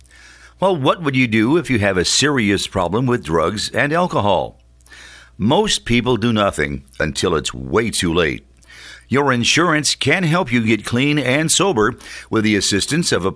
Well, what would you do if you have a serious problem with drugs and alcohol? Most people do nothing until it's way too late. Your insurance can help you get clean and sober with the assistance of a